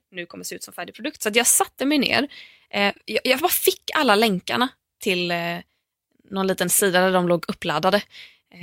nu kommer se ut som färdig produkt. Så jag satte mig ner. Eh, jag, jag, bara fick alla länkarna till eh, någon liten sida där de låg uppladdade.